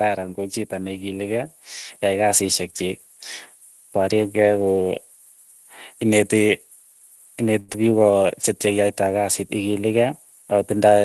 kokararan ko chito neikilikei, yae kasishek chiik. paryen kei koo, ineti ineti piik ko chit chekiatai kasit, ikilikei akotindoi